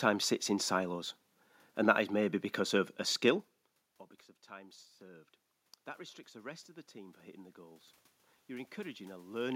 sits in silos, and that is maybe because of a skill or because of time served. That restricts the rest of the team for hitting the goals. You're encouraging a learning